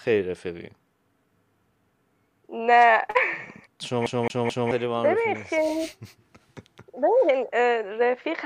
خیلی رفیقیم نه شما خیلی با هم ببین رفیق